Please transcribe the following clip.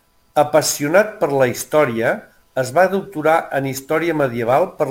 Apassionat per la història, es va doctorar en història medieval per